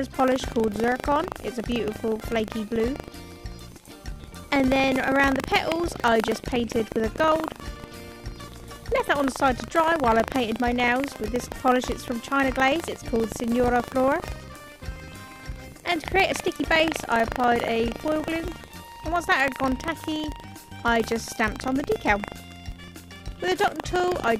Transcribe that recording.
polish called Zircon. It's a beautiful flaky blue. And then around the petals, I just painted with a gold left that on the side to dry while I painted my nails with this polish. It's from China Glaze. It's called Senora Flora. And to create a sticky base, I applied a foil glue. And once that had gone tacky, I just stamped on the decal. With a dotting tool, I